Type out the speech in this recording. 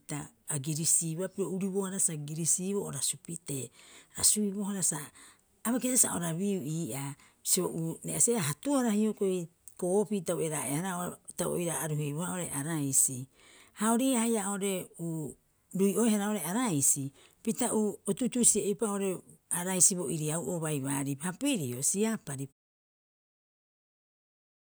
a girisiibohara pira uribohara sa girisiiboo o rasupite a rasuibohara. A bai kasibaa o rabiiu ii'aa bisio uu re'asiia hatuara hiokoi koopii tau eraa'e'aahara tau oira aruheibohara oo'ore araisi. Ha ori'ii'aa haia oo'ore uu rui'oehara oo'ore raisi pita uu o tuuttuusi'eiupa oore araisi bo iriau'oo baia baari ha pirio Siapari piro oiraba ruiepa. Hiokoi